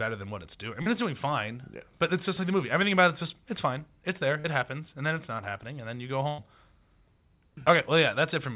better than what it's doing. I mean, it's doing fine, yeah. but it's just like the movie. Everything about it's just it's fine. It's there. It happens, and then it's not happening, and then you go home. Okay, well, yeah, that's it for me